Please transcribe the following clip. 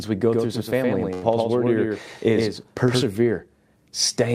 we go through as a family, and Paul's word here is persevere, stay